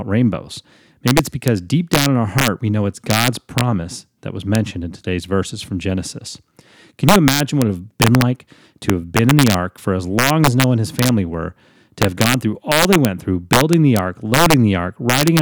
rainbows. Maybe it's because deep down in our heart, we know it's God's promise that was mentioned in today's verses from Genesis. Can you imagine what it would have been like to have been in the ark for as long as Noah and his family were, to have gone through all they went through, building the ark, loading the ark, riding